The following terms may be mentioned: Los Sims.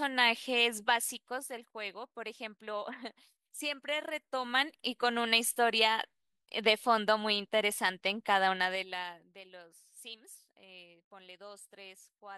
personajes básicos del juego. Por ejemplo, siempre retoman y con una historia de fondo muy interesante en cada una de la, de los Sims. eh, ponle dos, tres,